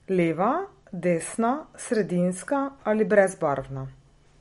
Leva, desna, sredinska ali brezbarvna.